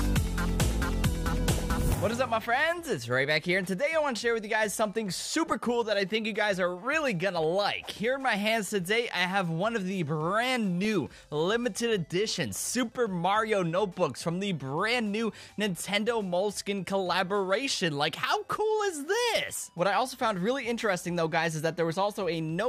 What's up, my friends? It's Ray back here, and today I want to share with you guys something super cool that I think you guys are really gonna like. Here in my hands today, I have one of the brand new limited edition Super Mario notebooks from the brand new Nintendo Moleskine collaboration. Like, how cool is this? What I also found really interesting, though, guys, is that there was also a note